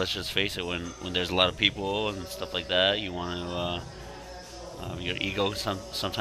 let's just face it. When when there's a lot of people and stuff like that, you want to uh, um, your ego some, sometimes